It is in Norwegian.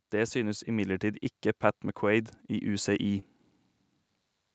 Det synes imidlertid ikke Pat McQuaid i UCI.